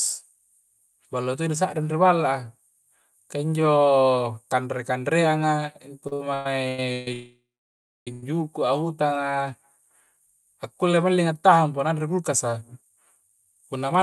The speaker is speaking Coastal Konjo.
ballo todo di sa'ring ri balla'a, kah injo kanre-kanreanga intu mae juku'a utanga' akulle' malling attahang' punna anre kulkasa punna maeng